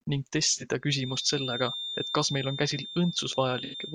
Ning testida küsimust sellega, et kas meil on käsil õndsusvajalik